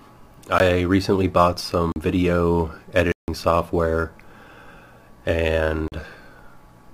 I recently bought some video editing software and